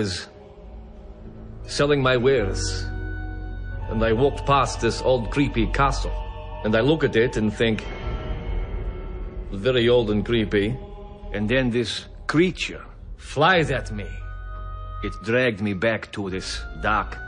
was selling my wares, and I walked past this old creepy castle, and I look at it and think, very old and creepy. And then this creature flies at me. It dragged me back to this dark